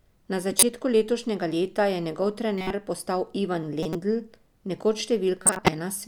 Na začetku letošnjega leta je njegov trener postal Ivan Lendl, nekoč številka ena